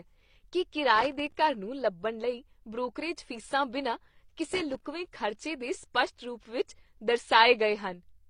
ਕਿ ਕਿਰਾਏ ਦੇ ਘਰ ਨੂੰ ਲੱਭਣ ਲਈ ਬ੍ਰੋਕਰੇਜ ਫੀਸਾਂ ਬਿਨਾਂ ਕਿਸੇ ਲੁਕਵੇਂ ਖ਼ਰਚੇ ਦੇ ਸਪਸ਼ਟ ਰੂਪ ਵਿੱਚ ਦਰਸਾਏ ਗਏ ਹਨ।